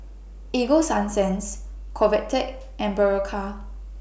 Ego Sunsense Convatec and Berocca